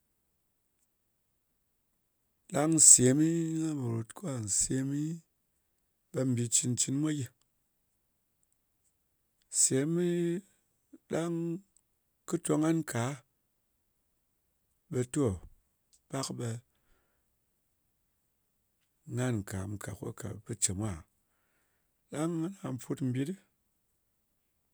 ɗang semi, nga pò rot kà semi, ɓe mbì cɨn-cɨn mwa gyi. Semi, ɗang kɨ tong ngan ka, ɓe to, pak ɓe ngan nkam ka, ko ka bɨce mwa. Ɗang nga put mbit ɗɨ,